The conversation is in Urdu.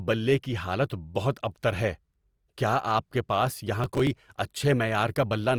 بلے کی حالت بہت ابتر ہے۔ کیا آپ کے پاس یہاں کوئی اچھے معیار کا بلّا